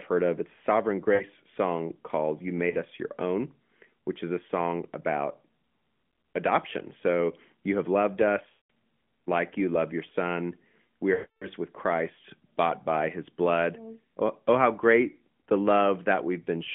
heard of. It's a Sovereign Grace song called You Made Us Your Own, which is a song about adoption. So, you have loved us like you love your son. We heirs with Christ, bought by his blood. Oh, oh, how great the love that we've been